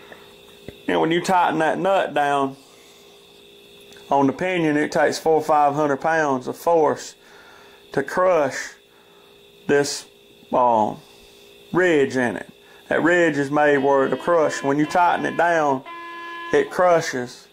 And when you tighten that nut down, on the pinion, it takes four or five hundred pounds of force to crush this um, ridge in it. That ridge is made where it crush. When you tighten it down, it crushes.